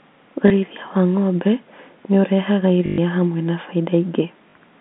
ũrĩithia wa ng'ombe nĩũrehaga iria hamwe na baida ingĩ